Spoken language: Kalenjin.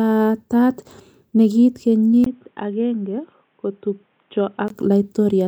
koratat negit kenyit agenge kotupcho ak laitoriat